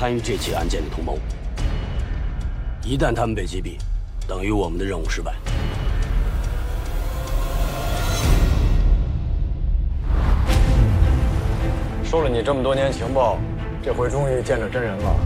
与这起案件的同谋。一旦他们被击毙，等于我们的任务失败。收了你这么多年情报，这回终于见着真人了。